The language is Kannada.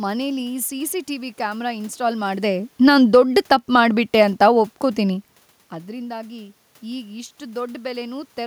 ಮನೆಲಿ ಸಿ.ಸಿ.ಟಿ.ವಿ. ಕ್ಯಾಮೆರಾ ಇನ್ಸ್ಟಾಲ್ ಮಾಡ್ದೇ ನಾನ್‌ ದೊಡ್ಡು ತಪ್ಪ್‌ ಮಾಡ್ಬಿಟ್ಟೆ ಅಂತ ಒಪ್ಕೊತೀನಿ, ಅದ್ರಿಂದಾಗಿ ಈಗ್ ಇಷ್ಟ್‌ ದೊಡ್ಡ್ ಬೆಲೆನೂ